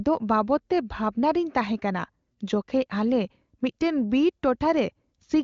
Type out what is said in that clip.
ᱟᱫᱚᱜ ᱵᱟᱵᱚᱫᱛᱮ ᱵᱷᱟᱵᱽᱱᱟ ᱨᱮᱧ ᱛᱟᱷᱮᱸ ᱠᱟᱱᱟ ᱡᱚᱠᱷᱮᱡ ᱟᱞᱮ ᱢᱤᱫᱴᱟᱝ ᱵᱤᱨ ᱴᱚᱴᱷᱟ ᱨᱮ